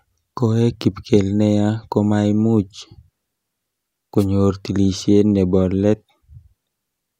Koek kipkel neya komaimuch konyor tilishet nebo let